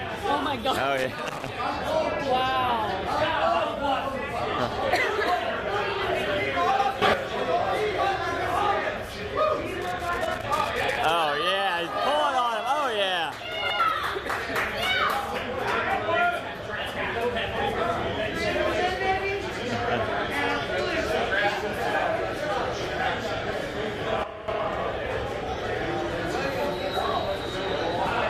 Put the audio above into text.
oh my God. Oh yeah. wow.